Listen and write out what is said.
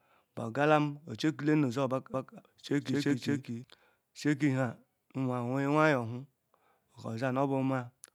ba kalum, bu checkike nnu ozuobu kam checky, checky, checky hua mo oweru enye ba yewu ba ku oshioya nu obu maa nu